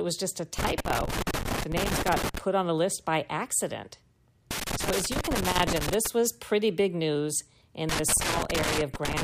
it was just a typo, that the names got put on the list by accident. So, as you can imagine, this was pretty big news in this small area of Grand